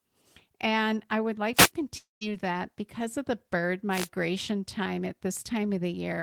And I would like to continue that because of the bird migration time at this time of the year